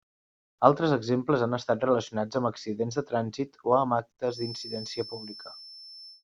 Altres exemples han estat relacionats amb accidents de trànsit o amb actes d'indecència pública.